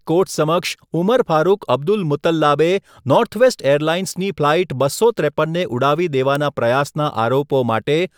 court સમક્ષ Umar Farouk અબ્દુલમુતલ્લાબે Northwest એરલાઇન્સની ફ્લાઇટ બસો ત્રેપનને ઉડાવી દેવાના પ્રયાસના આરોપો માટે